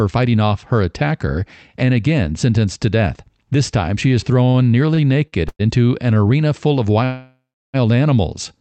for fighting off her attacker, and again sentenced to death. This time, she is thrown nearly naked into an arena full of wild animals.